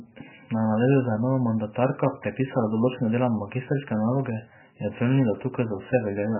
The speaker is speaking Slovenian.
Na navedbe, da je nova mandatarka prepisala določene dele magistrske naloge, je odvrnil, da tukaj za vse veljajo